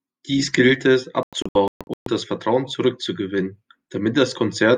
Dies gilt es, abzubauen und das Vertrauen zurückzugewinnen, damit das Konzert